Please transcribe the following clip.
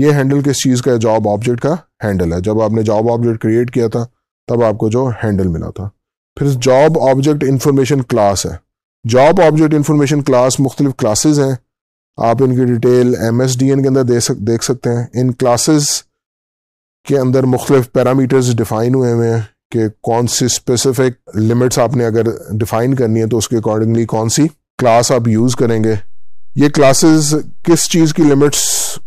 ये हैंडल किस चीज़ का है जॉब ऑब्जेक्ट का हैंडल है जब आपने जॉब ऑब्जेक्ट क्रिएट किया था तब आपको जो हैंडल मिला था फिर जॉब ऑब्जेक्ट इन्फॉर्मेशन क्लास है जॉब ऑब्जेक्ट इन्फॉर्मेशन क्लास मुख्तलिफ क्लासेज हैं आप इनकी detail M S D N के अंदर दे सक देख सकते हैं इन क्लासेस के अंदर मुख्तलिफ पैरामीटर्स डिफ़ाइन हुए हुए हैं कि कौन सी स्पेसिफिक लिमिट्स आपने अगर डिफ़ाइन करनी है तो उसके अकॉर्डिंगली कौन सी क्लास आप यूज़ करेंगे ये क्लासेस किस चीज़ की लिमिट्स